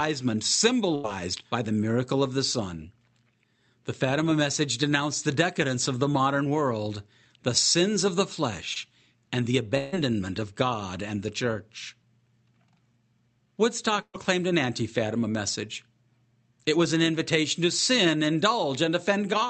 symbolized by the miracle of the sun. The Fatima message denounced the decadence of the modern world, the sins of the flesh, and the abandonment of God and the church. Woodstock proclaimed an anti Fatima message. It was an invitation to sin, indulge, and offend God.